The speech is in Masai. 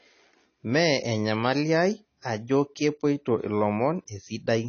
me enyamali ai ajo kepoito ilomon esidai